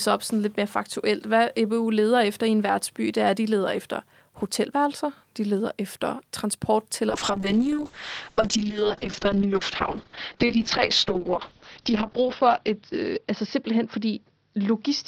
op sådan lidt mere faktuelt, hvad EBU leder efter i en værtsby, det er, at de leder efter hotelværelser, de leder efter transport til og fra venue, og de leder efter en lufthavn. Det er de tre store. De har brug for et, øh, altså simpelthen fordi logistisk